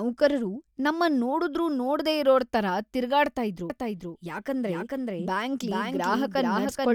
ನೌಕರರು ನಮ್ಮನ್ ನೋಡುದ್ರು ನೋಡ್ದೆ ಇರೋರ್ ತರ ತಿರ್ಗಾಡ್ತ ಇದ್ರು. ಯಾಕಂದ್ರೆ ಬ್ಯಾಂಕ್ಲಿ ಗ್ರಾಹಕರನ್ ನಡ್ಸ್